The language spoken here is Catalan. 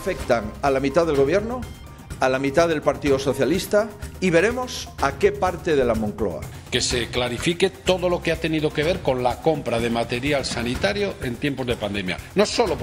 afectan a la mitad del gobierno, a la mitad del Partido Socialista y veremos a qué parte de la Moncloa. Que se clarifique todo lo que ha tenido que ver con la compra de material sanitario en tiempos de pandemia, no solo